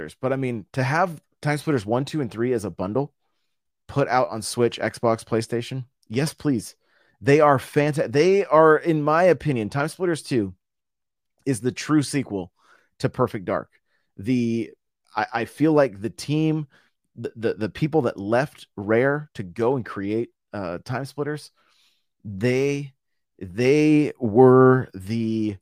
but I mean to have TimeSplitters one, two, and three as a bundle put out on Switch, Xbox, PlayStation? Yes, please. They are fantastic. They are, in my opinion, TimeSplitters 2 is the true sequel to Perfect Dark. The I, I feel like the team, the, the, the people that left Rare to go and create uh, TimeSplitters, they they were the